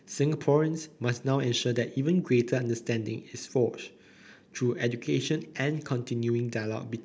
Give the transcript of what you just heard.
Singaporeans must now ensure that even greater understanding is forged through education and continuing dialogue